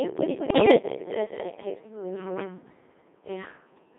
can you put this question aside because I I don't even ya